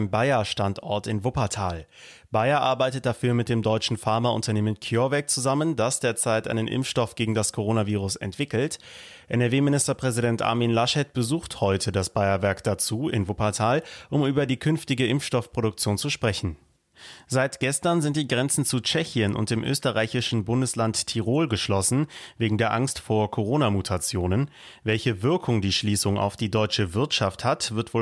Bayer-Standort in Wuppertal. Bayer arbeitet dafür mit dem deutschen Pharmaunternehmen CureVac zusammen, das derzeit einen Impfstoff gegen das Coronavirus entwickelt. NRW-Ministerpräsident Armin Laschet besucht heute das Bayerwerk dazu in Wuppertal, um über die künftige Impfstoffproduktion zu sprechen. Seit gestern sind die Grenzen zu Tschechien und dem österreichischen Bundesland Tirol geschlossen, wegen der Angst vor Corona-Mutationen. Welche Wirkung die Schließung auf die deutsche Wirtschaft hat, wird wohl